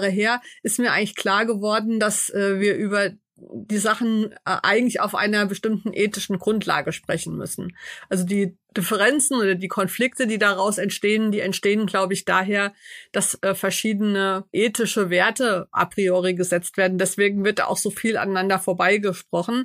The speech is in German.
her, ist mir eigentlich klar geworden, dass äh, wir über die Sachen äh, eigentlich auf einer bestimmten ethischen Grundlage sprechen müssen. Also die Differenzen oder die Konflikte, die daraus entstehen, die entstehen, glaube ich, daher, dass äh, verschiedene ethische Werte a priori gesetzt werden. Deswegen wird da auch so viel aneinander vorbeigesprochen.